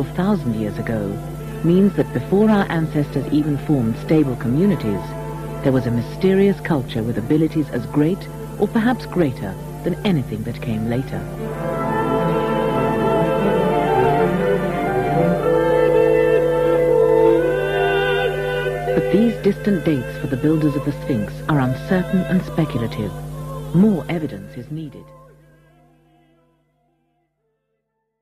12,000 years ago means that before our ancestors even formed stable communities, there was a mysterious culture with abilities as great, or perhaps greater, than anything that came later. But these distant dates for the builders of the Sphinx are uncertain and speculative. More evidence is needed